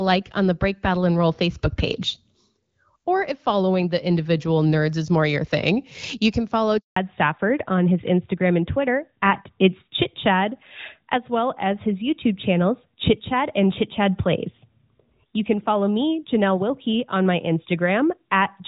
like on the Break Battle and Roll Facebook page or if following the individual nerds is more your thing, you can follow Chad Stafford on his Instagram and Twitter at It's Chit Chad, as well as his YouTube channels, Chit Chad and Chit Chad Plays. You can follow me, Janelle Wilkie, on my Instagram at